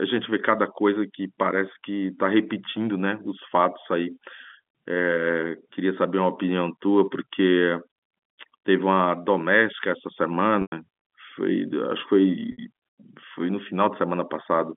a gente vê cada coisa que parece que tá repetindo, né? Os fatos aí. É, queria saber uma opinião tua, porque teve uma doméstica essa semana, foi, acho que foi, foi no final de semana passado.